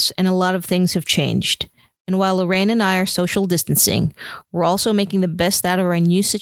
and a lot of things have changed. And while Lorraine and I are social distancing, we're also making the best out of our new